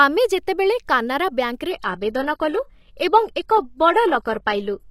ଆମେ ଯେତେବେଳେ କାନାରା ବ୍ୟାଙ୍କ୍‌ରେ ଆବେଦନ କଲୁ ଏବଂ ଏକ ବଡ଼ ଲକର୍ ପାଇଲୁ,